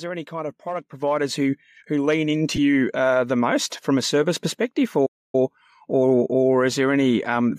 there any kind of product providers who who lean into you uh, the most from a service perspective, or or or is there any um,